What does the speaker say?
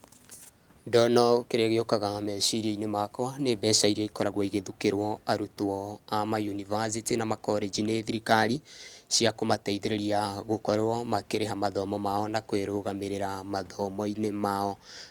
Ndona ũũ kĩrĩa gĩũkaga meciria-inĩ makwa nĩ mbeca iria ikoragũo igĩthũkĩrwo arutwo a ma university na ma collage nĩ thirikari cia kũmateithĩrĩria gũkorũo makĩrĩha mathomo mao na kũĩrũgamĩrĩra mathomo-inĩ mao